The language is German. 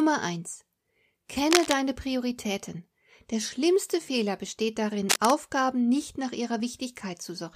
Nummer eins: Kenne deine Prioritäten. Der schlimmste Fehler besteht darin, Aufgaben nicht nach ihrer Wichtigkeit zu